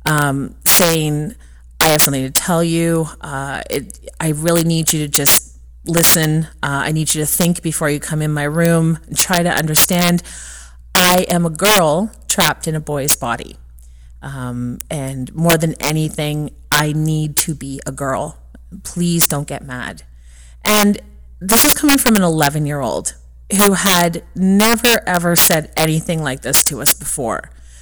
um, saying, "I have something to tell you. Uh, it, I really need you to just listen. Uh, I need you to think before you come in my room and try to understand. I am a girl trapped in a boy's body. Um, and more than anything, I need to be a girl. Please don't get mad. And this was coming from an 11 year old who had never, ever said anything like this to us before.